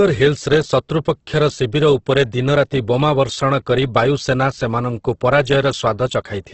ହିଲ୍‌ସରେ ଶତ୍ରୁପକ୍ଷର ଶିବିର ଉପରେ ଦିନରାତି ବୋମାବର୍ଷଣ କରି ବାୟୁସେନା ସେମାନଙ୍କୁ ପରାଜୟର ସ୍ୱାଦ ଚଖାଇଥିଲା